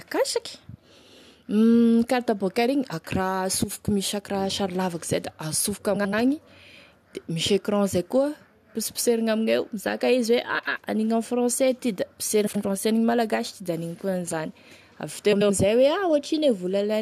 asakasaky, carte bancaire igny akoraha asofoky misy akoraha lavaky izay da asofoky amign'agny da misy écran zay koa, posiposerinao amigneo, mizaka izy hoe a aniny en francais ity da aniny, aniny malagasy ity da anigny koa an'izany, da avy teo amin'izay mizaka izy hoe ohatrino e vola alainao